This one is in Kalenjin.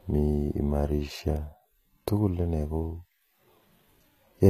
mi Emarisha, tugul inei ko yoe